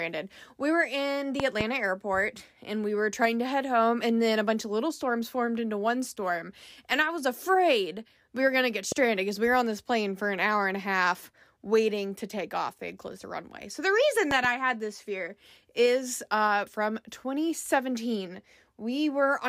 stranded. We were in the Atlanta airport and we were trying to head home, and then a bunch of little storms formed into one storm. And I was afraid we were going to get stranded because we were on this plane for an hour and a half waiting to take off. They had closed the runway. So the reason that I had this fear is uh, from 2017. We were on